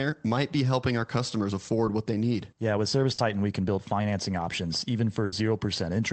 Air might be helping our customers afford what they need. Yeah, with Service Titan, we can build financing options, even for 0%